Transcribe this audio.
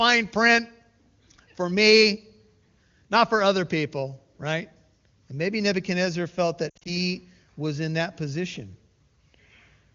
fine print for me, not for other people, right? And maybe Nebuchadnezzar felt that he was in that position.